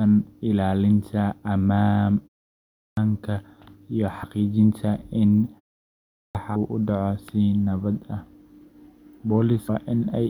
ilaalinta ammaanka iyo xaqiijinta in bannaanbaxa uu u dhaco si nabad ah. Boolisku waa in ay